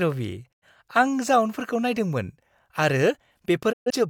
रबि, आं जाउनफोरखौ नायदोंमोन आरो बेफोर